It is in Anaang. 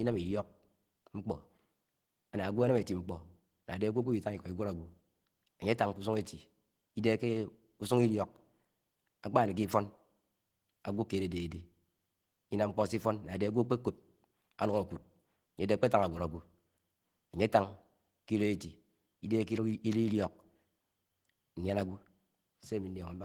inam. iliok ṉkṕọ áná ágẃọ aṉáṃ eti-ṇkpọ náda. ágẃọ akpewi Itaṉ Íkọ igwọd ágẃọ, ayetan, ke usun, eti, idehe ke usun. iliók, ákpánéke ífon agwo ked ade, áde Ináṃ ṇkpọ sé ifọṉ, ńá áde agẃọ. akpe-kọp aṉuṉ ákúd, áṉye ádé. akpẹtan agúod agwọ anye atan ke. ilo eti Idehe, ke ilo iliok nlion, cigwo̱ nse aṃi ṉlo̱ho̱